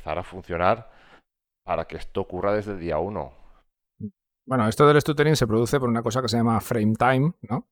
a funcionar para que esto ocurra desde el día 1 bueno, esto del stuttering se produce por una cosa que se llama frame time, ¿no?